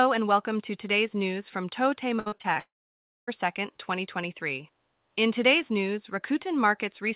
and welcome to today's news from Totemo Tech 2nd, 2023. In today's news, Rakuten Market's recent